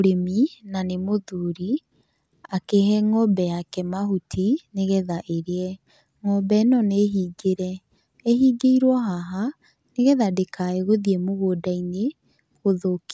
mũrĩmi na nĩ mũthuri akĩhe ng'ombe yake mahuti nĩgetha ĩrĩe. Ng'ombe ĩno nĩ hingĩre, ĩhingĩirwo haha nĩgetha ndĩgathiĩ mũgũnda-inĩ gũthũkia